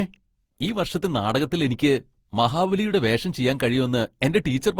ഈ വർഷത്തെ നാടകത്തിൽ എനിക്ക് മഹാബലിയുടെ വേഷം ചെയ്യാൻ കഴിയുമെന്ന് എന്റെ ടീച്ചർ